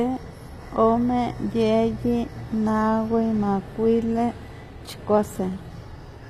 ome, yeyi, nawi, makuili, chikuaseh.